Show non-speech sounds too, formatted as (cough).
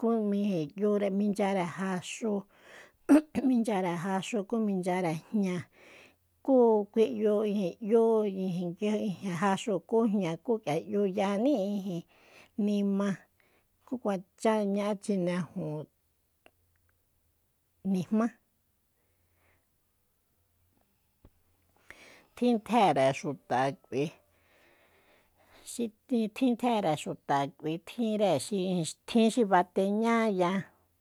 kú ijin ꞌyure michare jaxu (noise) minchare jaxu kú minchare jña kú kui ꞌyu ijin ꞌyu ijin jaxu kú jña kú kꞌia ꞌyuyaní ijin nima kú kuacha ñaꞌan chinejun nijma tjin tjére xuta kꞌui xi tjin tjére xuta kꞌui tjinre xi tjin xi bateñaya